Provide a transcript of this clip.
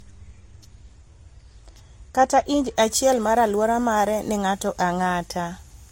kata inj achiel mar alwora mare ne ng�ato ang�ata.